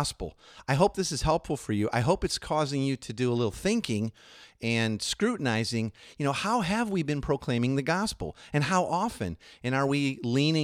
gospel. I hope this is helpful for you. I hope it's causing you to do a little thinking and scrutinizing, you know, how have we been proclaiming the gospel and how often? And are we leaning